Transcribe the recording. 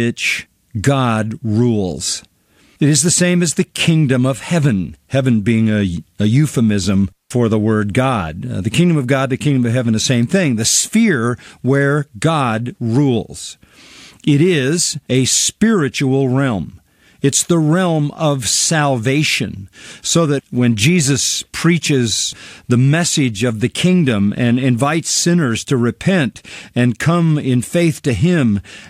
which God rules. It is the same as the kingdom of heaven, heaven being a, a euphemism for the word God. Uh, the kingdom of God, the kingdom of heaven, the same thing, the sphere where God rules. It is a spiritual realm. It's the realm of salvation. So that when Jesus preaches the message of the kingdom and invites sinners to repent and come in faith to Him